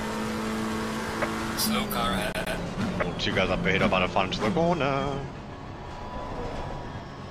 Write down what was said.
Slow car ahead. You guys up ahead, about to punch the corner.